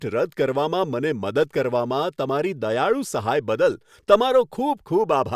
રદ કરવામાં મને મદદ કરવામાં તમારી દયાળુ સહાય બદલ, તમારો ખૂબ ખૂબ આભાર.